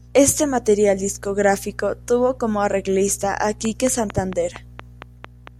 Este material discográfico tuvo como arreglista a Kike Santander.